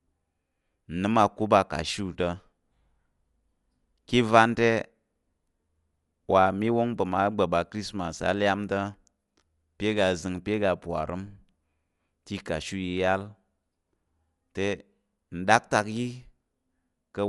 nə́m akup kashu te, ka̱ ivan te wa mi wong pa̱ mma gbap akistimas alyam ta̱ ape aga azəng, ape aga parəm te ikashu i yal nɗaktak yi ka̱